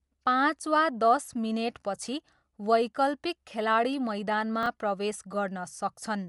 पाँच वा दस मिनेटपछि वैकल्पिक खेलाडी मैदानमा प्रवेश गर्न सक्छन्।